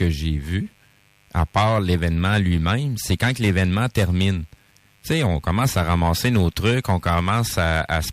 que j'ai vus, à part l'événement lui-même, c'est quand l'événement termine. Tu sais, on commence à ramasser nos trucs, on commence à, se